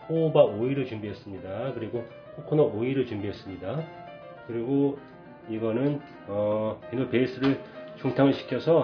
호바 오일을 준비했습니다. 그리고 코코넛 오일을 준비했습니다. 그리고 이거는 어, 비누 베이스를 중탕을 시켜서